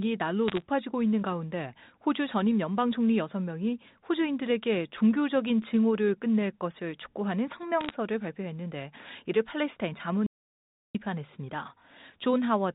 날로 높아지고 있는 가운데 호주 전임 연방 총리 6명이 호주인들에게 종교적인 증오를 끝낼 것을 촉구하는 성명서를 발표했는데 이를 팔레스타인 자문 비판했습니다. 존 하워드,